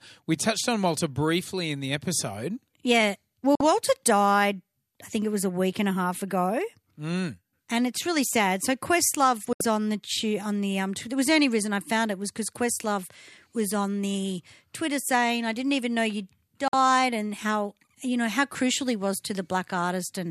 we touched on Walter briefly in the episode. Yeah. Well, Walter died I think it was a week and a half ago. Mm and it's really sad. So Questlove was on the tu- on the um. Tw- was the only reason I found it was because Questlove was on the Twitter saying, "I didn't even know you died," and how you know how crucial he was to the black artist and